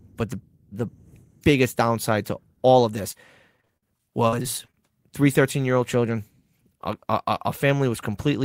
but the the biggest downside to all of this was three 13 year old children. A, a, a family was completely